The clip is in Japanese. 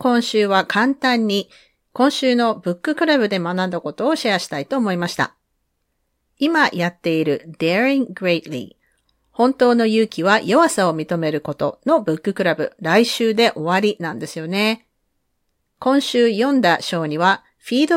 今週は簡単に、今週のブッククラブで学んだことをシェアしたいと思いました。今やっている Daring Greatly 本当の勇気は弱さを認めることのブッククラブ来週で終わりなんですよね。今週読んだ章にはフィード